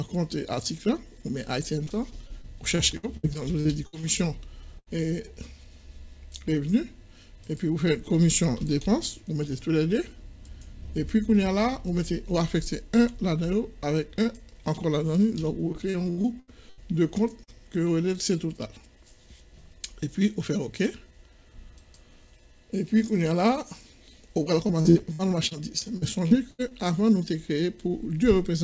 le compte article là, ou item ça, vous cherchez, par exemple, vous avez dit commission et revenu, et puis vous faites commission dépenses, vous mettez tous les deux, et puis là, vous mettez, affectez un là-dedans avec un encore la donnée, nous un groupe de comptes que relève c'est total. Et puis, on fait OK. Et puis, on a là, on va commencer à vendre marchandises. Mais songez que avant nous avons créé pour deux représentants